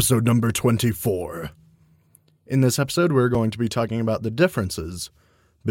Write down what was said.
episode number 24. In this episode, we're going to be talking about the differences